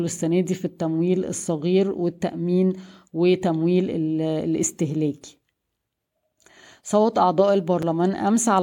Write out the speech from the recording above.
السنة دي في التمويل الصغير والتأمين وتمويل الاستهلاكي صوت أعضاء البرلمان أمس على